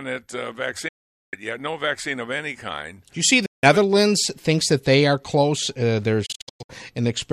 definite uh, vaccine it yet. No vaccine of any kind. You see, the Netherlands thinks that they are close. Uh, they're still in the